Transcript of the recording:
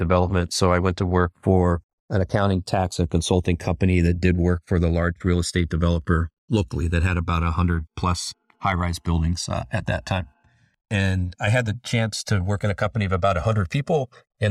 development. So I went to work for an accounting, tax, and consulting company that did work for the large real estate developer locally that had about 100 plus high rise buildings uh, at that time. And I had the chance to work in a company of about 100 people. And